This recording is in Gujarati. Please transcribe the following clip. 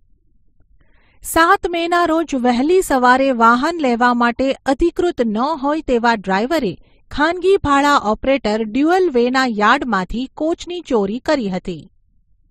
સાત મેના રોજ વહેલી સવારે વાહન લેવા માટે અધિકૃત ન હોય તેવા ડ્રાઇવરે ખાનગી ભાડા ઓપરેટર ડ્યુઅલવેના યાર્ડમાંથી કોચની ચોરી કરી હતી.